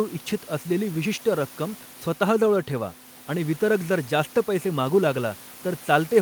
इच्छित असलेली विशिष्ट रक्कम स्वतःजवळ ठेवा, आणि वितरक जर जास्त पैसे मागू लागला तर चालते